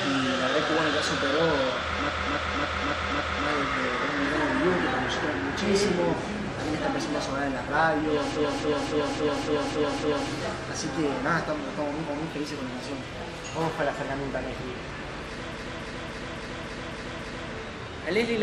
la verdad es que bueno, ya superó más de un millón de views, que conoció muchísimo. También está empezando a sonar en la radio. Así que nada, estamos, muy felices con la canción. Vamos fue la ferramenta Leslie? A Leslie